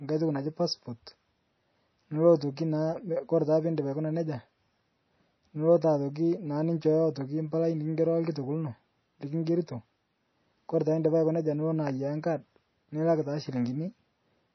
toki najii passport, nilo naa otoki naa Kore piindip aikuna neja nilo aishooyo mpalai nikingeroka lkitok lino likingeritoo Kore naa indipaa Aiko nejaa nilo naa aiyaa nkaad nilak taa shilimgini,